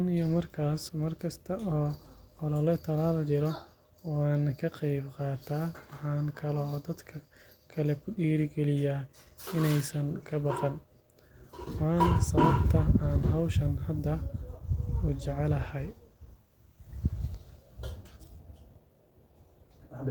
iyo markaas, markasta oo ol’ole tallaal jiro, waan ka qaybqaataa. Waxaan kaloo dadka kale ku dhiirrigeliyaa inaysan ka baqan. Waana sababta aan hawshan hadda u jeclahay.